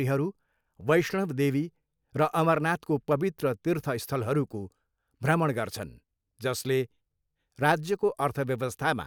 वैष्णव देवी र अमरनाथको पवित्र तीर्थस्थलहरूको भ्रमण गर्छन् जसले राज्यको अर्थव्यवस्थामा